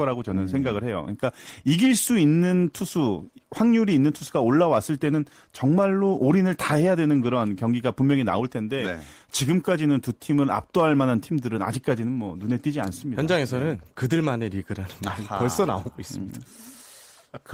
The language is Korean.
거라고 저는 음. 생각을 해요. 그러니까 이길 수 있는 투수, 확률이 있는 투수가 올라왔을 때는 정말로 올인을 다 해야 되는 그런 경기가 분명히 나올 텐데 네. 지금까지는 두 팀을 압도할 만한 팀들은 아직까지는 뭐 눈에 띄지 않습니다. 현장에서는 네. 그들만의 리그라는 말이 벌써 나오고 있습니다. 음.